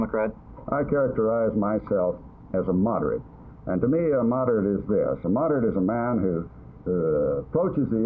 Democrat? I characterize myself as a moderate. And to me, a moderate is this a moderate is a man who uh, approaches the